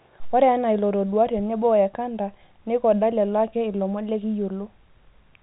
Ore enaa ilotodua, tenebo oekanda naiekoda lelo ake ilomon lekiyiolo